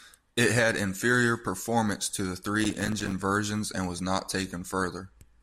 It had inferior performance to the three engined versions and was not taken further.